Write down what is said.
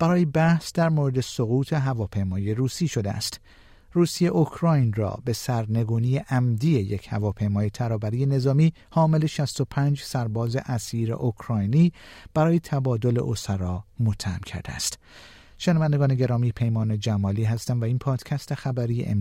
برای بحث در مورد سقوط هواپیمای روسی شده است. روسیه اوکراین را به سرنگونی عمدی یک هواپیمای ترابری نظامی حامل 65 سرباز اسیر اوکراینی برای تبادل اسرا متهم کرده است. شنوندگان گرامی پیمان جمالی هستم و این پادکست خبری